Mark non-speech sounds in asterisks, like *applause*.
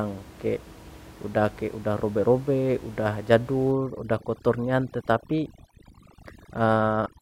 orang kek udah kek udah robek-robek udah jadul udah kotor niantetapi *hesitation*